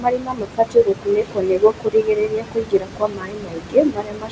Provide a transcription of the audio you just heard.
Marima mabatie gũkunĩkwo nĩguo kũrigĩrĩria kũingĩra Kwa maĩ maingĩ marĩa